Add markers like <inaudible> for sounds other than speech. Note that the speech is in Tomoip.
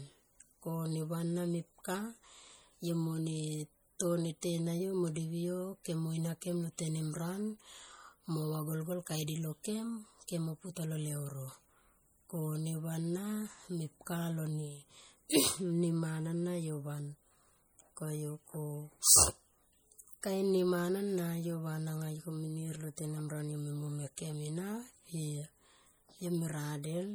koneva ana mepka yo mone to tena yo mo devio kem mo inhakem lo tenimran mo vagolgol kaidi lo kem, kem mo putalo leuro ko neva nna mepka lone <noise> ne mana na yovan koyu ko <noise> kain ne mana na yovan anga yovan anga yo menir lo tenim nan anga yome momhe kome ena per yome radel.